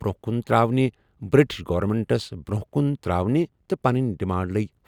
برونٛہہ کُن ترٛاونہِ بِرٛٹِش گورمینٛٹَس برونٛہہ کُن ترٛاونہِ تہٕ پَنٕنی ڈِمانٛڈ لٔگۍ